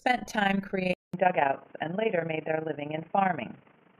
spent time creating dugouts and later made their living in farming.